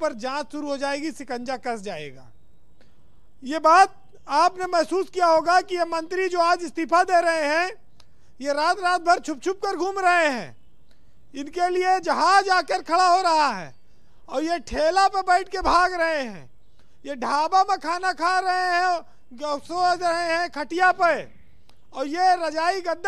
जांच शुरू हो जाएगी सिकंजा कस जाएगा ये बात आपने महसूस किया होगा कि ये मंत्री जो आज इस्तीफा दे रहे हैं ये रात रात भर छुप छुप कर घूम रहे हैं इनके लिए जहाज आकर खड़ा हो रहा है और ये ठेला पर बैठ के भाग रहे हैं ये ढाबा में खाना खा रहे हैं सो रहे हैं खटिया पे और ये रजाई गद्दा